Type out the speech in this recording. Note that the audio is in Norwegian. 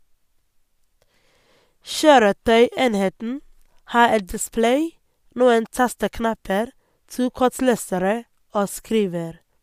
Kjøretøyenheten har et display, noen tasteknapper, to kortlesere og skriver.